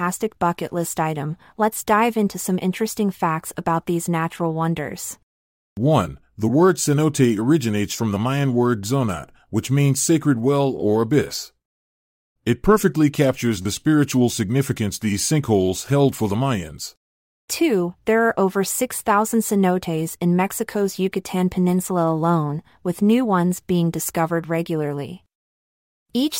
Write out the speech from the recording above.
bucket list item, let's dive into some interesting facts about these natural wonders. 1. The word cenote originates from the Mayan word dzonot, which means sacred well or abyss. It perfectly captures the spiritual significance these sinkholes held for the Mayans. 2. There are over 6,000 cenotes in Mexico's Yucatan Peninsula alone, with new ones being discovered regularly. Each